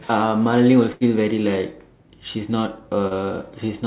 uh Malene will feel very like she's not a she's